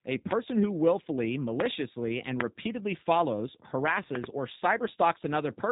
A person who willfully, maliciously, and repeatedly follows, harasses, or cyberstalks another